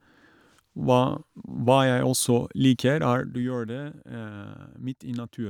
hva hva jeg også liker er, du gjør det midt i naturen.